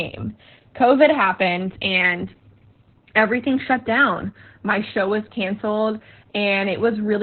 came. COVID happened and everything shut down. My show was canceled and it was really